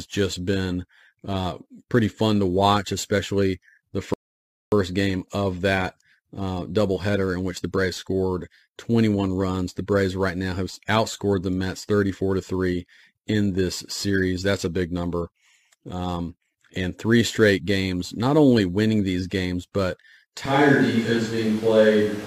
just been uh, pretty fun to watch, especially the first game of that uh, doubleheader in which the Braves scored 21 runs. The Braves right now have outscored the Mets 34 to three in this series. That's a big number. Um, and three straight games, not only winning these games, but tighter defense being played,